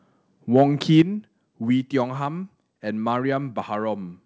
Wong Keen Oei Tiong Ham and Mariam Baharom